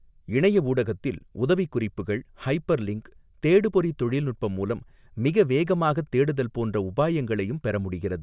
இணைய ஊடகத்தில் உதவிக்குறிப்புகள், ஹைப்பர்லின்க், தேடுபொறித் தொழில்நுட்பம் மூலம் மிக வேகமாகத் தேடுதல் போன்ற உபாயங்களையும் பெற முடிகிறது.